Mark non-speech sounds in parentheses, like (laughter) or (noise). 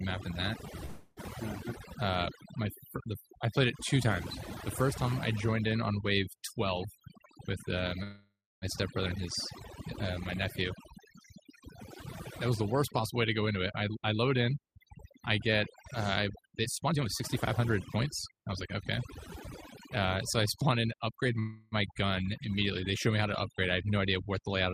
map in that. Mm-hmm. Uh, my fir- the I played it two times. The first time I joined in on wave twelve with uh, my stepbrother and his uh, my nephew, that was the worst possible way to go into it. I I load in, I get uh, I it spawns you in with sixty five hundred points. I was like, okay. Uh, so I (laughs) spawn in, upgrade my gun immediately. They show me how to upgrade. I have no idea what the layout